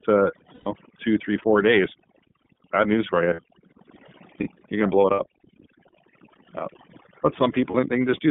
uh, know two, three, four days. Bad news for you. you're going to blow it up. Uh, but some people think they can just do